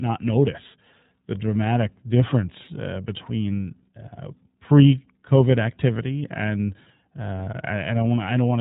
not notice the dramatic difference uh, between uh, pre-COVID activity and uh, and I want I don't want